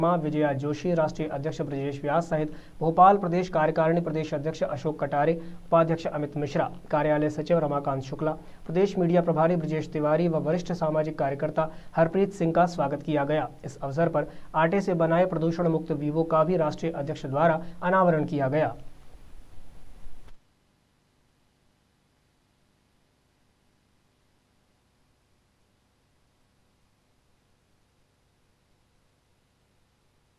विजया जोशी राष्ट्रीय अध्यक्ष ब्रजेश व्यास सहित भोपाल प्रदेश कार्यकारिणी प्रदेश अध्यक्ष अशोक कटारे उपाध्यक्ष अमित मिश्रा कार्यालय सचिव रमाकांत शुक्ला प्रदेश मीडिया प्रभारी ब्रजेश तिवारी व वरिष्ठ सामाजिक कार्यकर्ता हरप्रीत सिंह का स्वागत किया गया इस अवसर पर आटे से बनाए प्रदूषण मुक्त वीवो का भी राष्ट्रीय अध्यक्ष द्वारा अनावरण किया गया